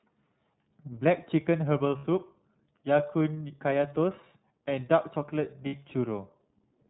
black chicken herbal soup Ya Kun Kaya Toast and dark chocolate dipped churro